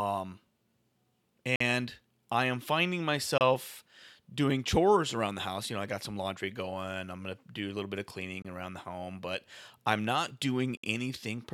Um, and I am finding myself doing chores around the house. You know, I got some laundry going. I'm going to do a little bit of cleaning around the home, but I'm not doing anything